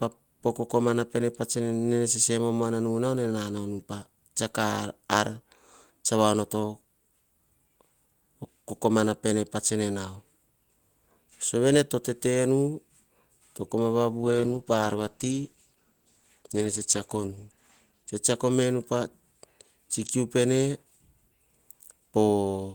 po kokomana pene patsane nau. Sova ne to tetenu to koma vavu einu pah ar nene tsitsakonu tsiakonu pa tsikiu pene po